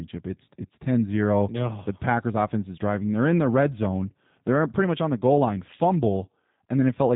it's it's 10-0 no. the Packers offense is driving they're in the red zone they're pretty much on the goal line fumble and then it felt like